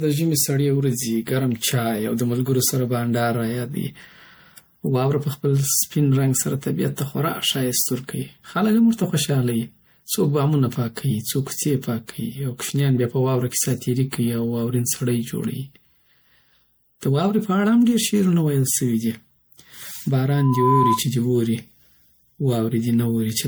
د ژمي سړې ورځې، ګرم چای، او دملکروسره بانډار را یادیی واوره په خپل سپین رنګ سره طبیعت ته خوار ښایست ورکوی خلک هم ورته خوشاله یی څوک بامونه پاکوی، څوک کوڅی پاکوی او کوشنیان بیا په واوره کی ساتیری کوی او واورین سړی جوړوی د واوری په اړه هم دیر شعرونه ویل سوی دی باران دی اوری چی دی اوری واوری دی نه اوری چی